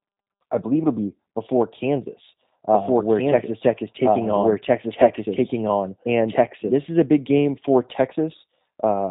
I believe it'll be before Kansas, uh, where Texas Tech is taking on Texas. And this is a big game for Texas. Uh,